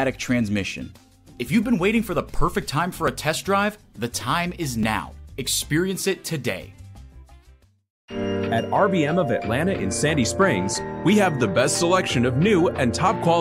transmission. If you've been waiting for the perfect time for a test drive, the time is now. Experience it today. At RBM of Atlanta in Sandy Springs, we have the best selection of new and top